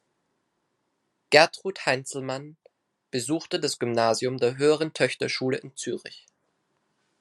Gertrud Heinzelmann besuchte das Gymnasium der Höheren Töchterschule in Zürich.